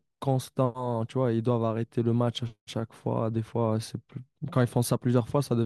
constant, tu vois, ils doivent arrêter le match à chaque fois. Des fois, c'est plus- quand ils font ça plusieurs fois, ça devient